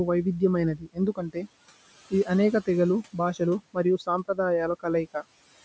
വൈവിധ്യമയ്നധി। ഏന്ഥുകന്തേ ഇഥി അനേഗഥേഗലു ബാശലു മര്യു സമ്പ്രദയലു। കലൈക